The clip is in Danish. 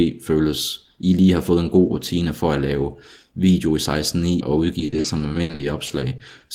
føles i lige har fået en god rutine for at lave video i 16.9 og udgive det som almindelige opslag,